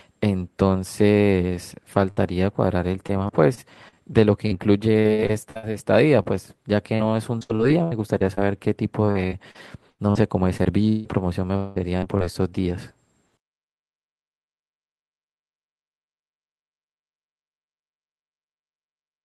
Entonces, faltaría cuadrar el tema, pues, de lo que incluye esta estadía, pues, ya que no es un solo día, me gustaría saber qué tipo de, no sé, como de servicio, promoción me ofrecerían por estos días.